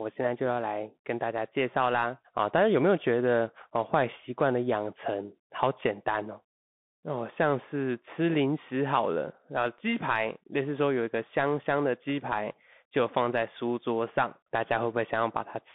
我现在就要来跟大家介绍啦！啊，大家有没有觉得哦，坏习惯的养成好简单哦？哦，像是吃零食好了，啊，鸡排，类似说有一个香香的鸡排，就放在书桌上，大家会不会想要把它吃